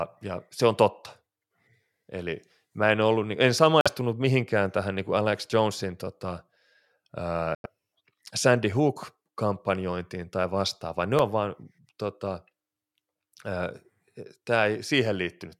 ja se on totta. Eli mä en, ollut, en samaistunut mihinkään tähän niin kuin Alex Jonesin tota, ää, Sandy Hook-kampanjointiin tai vastaavaan. Ne on vaan, tota, tämä ei siihen liittynyt,